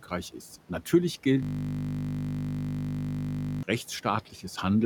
ist. Natürlich gilt rechtsstaatliches Handeln